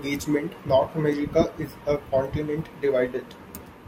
Engagement", North America is a continent divided.